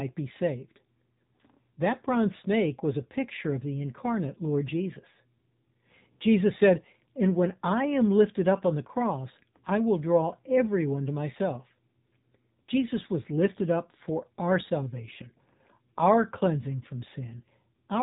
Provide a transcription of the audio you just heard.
be saved. That bronze snake was a picture of the incarnate Lord Jesus. Jesus said, And when I am lifted up on the cross, I will draw everyone to myself. Jesus was lifted up for our salvation, our cleansing from sin, our